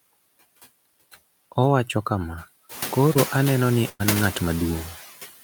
Owacho kama: "Koro aneno ni an ng'at maduong '."